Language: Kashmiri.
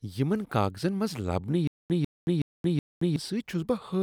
یمن کاغذن منٛز لبنہٕ سۭتۍ چھس بہٕ